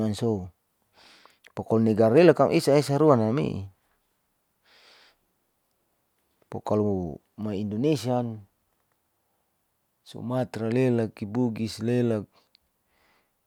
anso poka negera lelak kn esa esa ruan naname. pokalo mai indonesia sumtra lelak. bugis lelak